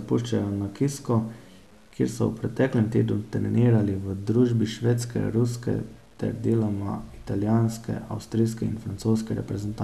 zapuščajo Nakisko, kjer so v preteklem tednu trenirali v družbi švedske, ruske ter deloma italijanske, avstrijske in francoske reprezentance.